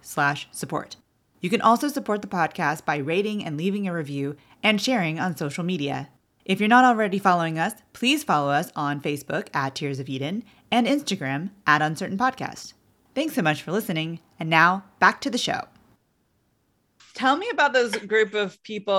You can also support the podcast by rating and leaving a review and sharing on social media. If you're not already following us, please follow us on Facebook at Tears of Eden and Instagram at Uncertain Podcast. Thanks so much for listening. And now back to the show. Tell me about this group of people